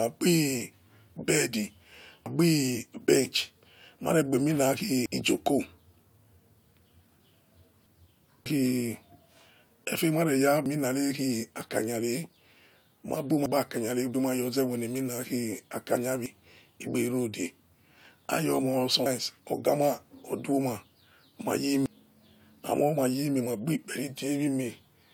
mabe bedi magbi bench maregb emina khijoko efe mare ragbaminare kie akanyare mabu marebakanyare ebimayozewena kanya we igberoadi ayomor some times oga ma oduma mayi ime amo mayi ime magbi kpere edie we imie